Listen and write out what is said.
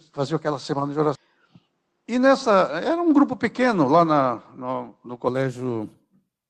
faziam aquela semana de oração. E nessa. Era um grupo pequeno lá na, no, no, colégio